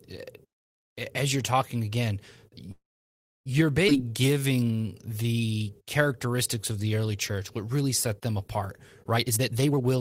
as you're talking again, you're basically giving the characteristics of the early church what really set them apart right is that they were willing